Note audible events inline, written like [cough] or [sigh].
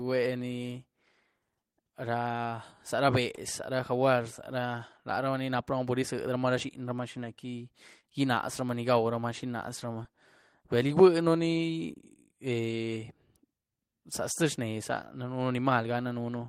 rgwení [hesitation] ra, za ra behz. za ra jaguar. za ra, laramaní napramaa pur gyiezedy ramaa la ra xienymaa xinac´gí gínazramaa ni gawramaa xi gínazramaa. Bal iweën ni [hesitation] za ztïe zhés áh, daën anímalhganí daën